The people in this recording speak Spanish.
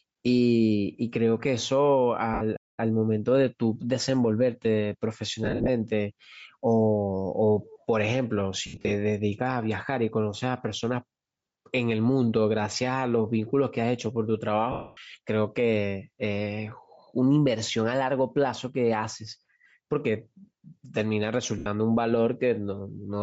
Y, y creo que eso al, al momento de tú desenvolverte profesionalmente o, o, por ejemplo, si te dedicas a viajar y conoces a personas en el mundo gracias a los vínculos que has hecho por tu trabajo, creo que eh, es una inversión a largo plazo que haces porque termina resultando un valor que no, no